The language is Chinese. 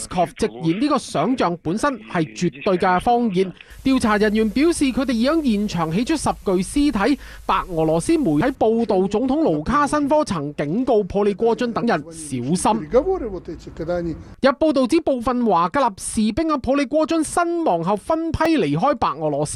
Peskov 直言呢個想像本身係絕對嘅謊言。調查人員表示佢哋已经現場起出十具屍體。白俄羅斯媒報道，總統盧卡申科曾警告普利戈津等人小心。有報道指部分華格納士兵阿普利戈津身亡後分批離開白俄羅斯